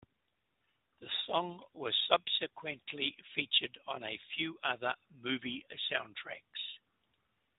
The song was subsequently featured on a few other movie soundtracks.